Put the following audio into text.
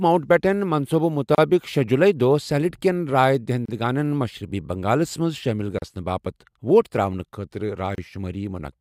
Mountbatten منصوُبہٕ مُطٲبق، شے جُلایی دوہ سِلہٹ كین راے دہندگانن مشرقی بنگالس منز شٲمِل گژھنہٕ باپت ووٹ تر٘اونہٕ خٲطرٕ راے شٗمٲری ٗمٖنقد